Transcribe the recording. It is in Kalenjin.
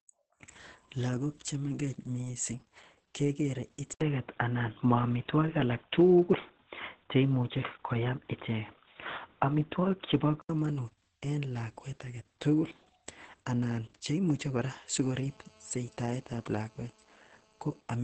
Lagok chemengech missing kekere icheket anan mo omitwogik alak tugul cheimuche koyaam ichek, omitwogik chebo komonut en lakwet aketugul anan cheimuche koraa sikorib soitaetab lakwet ko